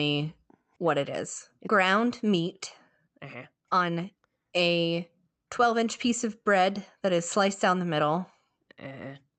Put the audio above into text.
me what it is. It's Ground meat uh-huh. on a 12 inch piece of bread that is sliced down the middle. Uh-huh